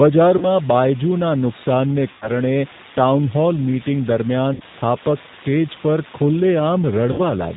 બજારમાં બાયજુના નુકસાનને કારણે ટાઉનહોલ મીટિંગ દરમિયાન સ્થાપક સ્ટેજ પર ખુલ્લેઆમ રડવા